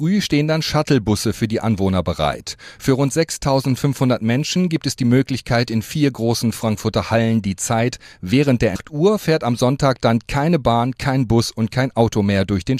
früh stehen dann Shuttlebusse für die Anwohner bereit. Für rund 6500 Menschen gibt es die Möglichkeit, in vier großen Frankfurter Hallen die Zeit während der 8 Uhr fährt am Sonntag dann keine Bahn, kein Bus und kein Auto mehr durch den